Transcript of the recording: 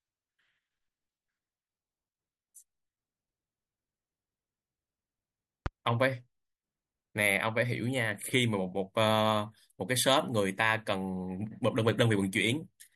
ông phải nè ông phải hiểu nha khi mà một một ờ, một cái shop người ta cần một đơn vị đơn vị vận chuyển